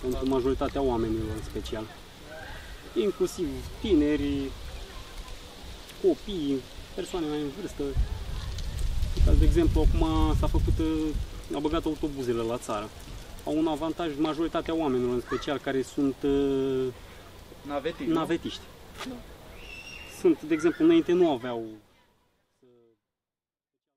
pentru majoritatea oamenilor în special. Inclusiv tineri, copii, persoane mai în vârstă. De exemplu, acum s-a făcut, a băgat autobuzele la țară au un avantaj majoritatea oamenilor, în special care sunt uh, navetiști. Da. Sunt, de exemplu, înainte nu aveau să, special